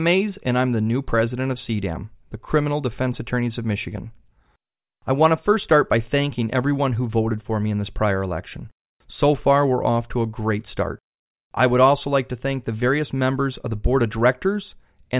Maze, and I'm the new president of CDAM, the Criminal Defense Attorneys of Michigan. I want to first start by thanking everyone who voted for me in this prior election. So far, we're off to a great start. I would also like to thank the various members of the board of directors and